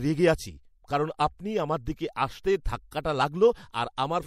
রেগে আছি কারণ আপনি আমার দিকে আসাতে ধাক্কাটা লাগল আর আমার